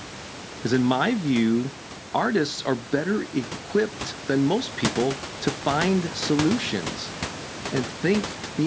Because in my view, artists are better equipped than most people to find solutions and think